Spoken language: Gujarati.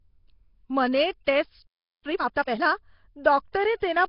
મને ટેસ્ટ સ્ટ્રીપ આપતા પહેલા ડૉક્ટરે તેના